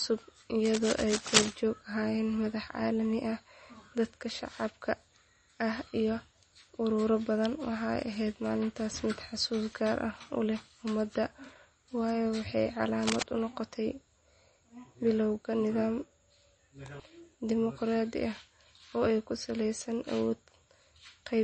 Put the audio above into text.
cusub iyadoo ay goob joog ka ahaayeen madax caalami ah dadka shacabka ah iyo ururro badan waxay ahayd maalintaas mid xusuus gaar ah u leh ummadda waayo waxay calaamad u noqotay bilowga nidaam dimoqraadi ah oo ku saleysan awood